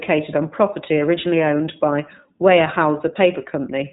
located on property originally owned by Weyerhauser Paper Company.